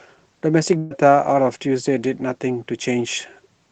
domestic data out of Tuesday did nothing to change